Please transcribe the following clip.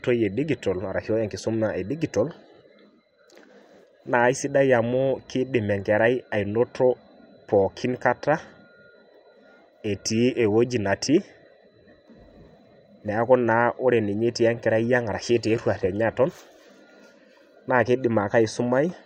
edigitol arashu enkisuma edigitol, naa aisidai amu kiidim enkerai ainoto pookin kata, etii ewoji natii, neeku naa wore ninye etii enkerai ang' arashu etii erruat enye aton, naa kiidim ake aisumai,